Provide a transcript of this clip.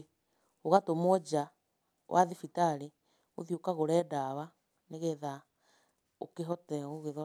ũgatumwo nja wa thibitarĩ , ũthiĩ ũkagũre ndawa nĩgetha ũkĩhote gũgĩthondeka